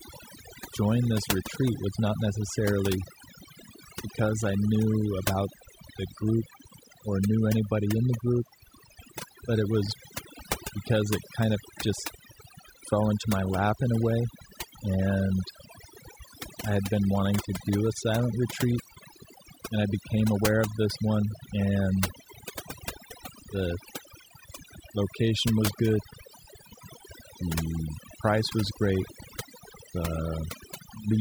join this retreat was not necessarily because I knew about the group or knew anybody in the group, but it was because it kind of just fell into my lap in a way. And I had been wanting to do a silent retreat, and I became aware of this one, and the location was good. The price was great. The leader